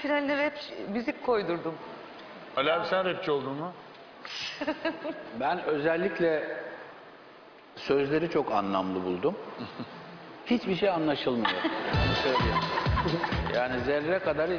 finaline rap müzik koydurdum. Ali abi sen rapçi oldun mu? Ben özellikle sözleri çok anlamlı buldum. Hiçbir şey anlaşılmıyor. Onu söyleyeyim. Yani zerre kadar